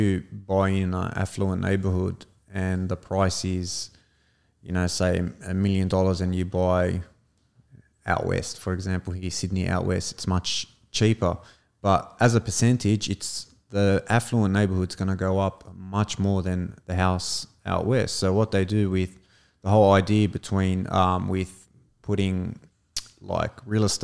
buy in an affluent neighborhood and the price is, you know, say a million dollars and you buy out west, for example, here, Sydney out west, it's much cheaper. But as a percentage, it's the affluent neighborhood's going to go up much more than the house out west. So what they do with the whole idea between um, with putting like real estate